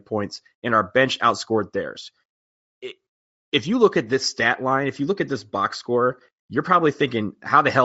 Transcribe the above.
points, and our bench outscored theirs. if you look at this stat line, if you look at this box score, you're probably thinking, how the hell